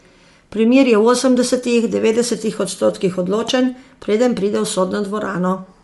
Primer je v osemdesetih, devetdesetih odstotkih odločen, preden pride v sodno dvorano.